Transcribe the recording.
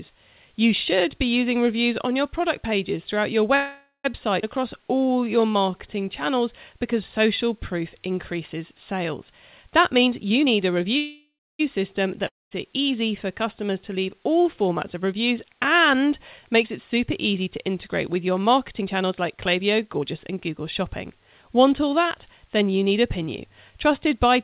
You should be using reviews on your product pages, throughout your website, across all your marketing channels because social proof increases sales. That means you need a review system that it easy for customers to leave all formats of reviews and makes it super easy to integrate with your marketing channels like Klaviyo, Gorgias, and Google Shopping. Want all that? Then you need Opinew. Trusted by